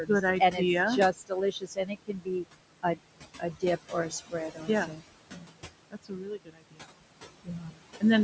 and it's just delicious and it can be a a dip or a spread also. Yeah. yeah. That's a really good idea. Yum. And then